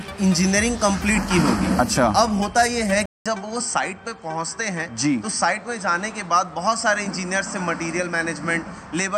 engineering complete की होगी अच्छा अब होता ये है कि जब वो साइट पे पहुंचते हैं जी तो साइट में जाने के बाद बहुत सारे इंजीनियर्स से मटेरियल मैनेजमेंट लेबर